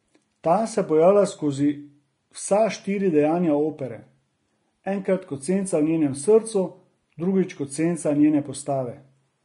Ta se pojavlja skozi vsa štiri dejanja opere, enkrat kot senca v njenem srcu, drugič kot senca njene postave.